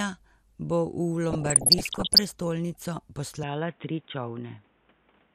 bo v lombardijsko prestolnico poslala tri čolne.